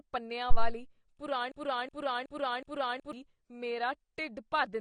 ਪੰਨਿਆਂ ਵਾਲੀ ਪੁਰਾਣੀ ਹੀ ਮੇਰਾ ਢਿੱਡ ਭਰ